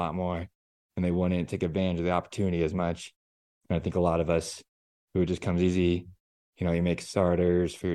lot more and they wouldn't take advantage of the opportunity as much. And I think a lot of us who just comes easy, you know, you make starters for your